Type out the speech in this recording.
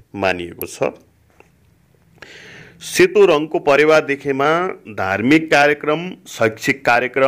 मानिएको छ सेतो रङको परेवा देखेमा धार्मिक कार्यक्रम शैक्षिक कार्यक्रम